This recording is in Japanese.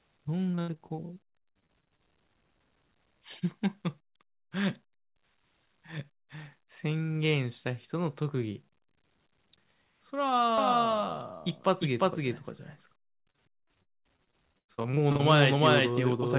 ノンアルコール。宣言した人の特技。それは、一発芸とかじゃないですか。そう、もう飲まないっていうほどお酒飲ん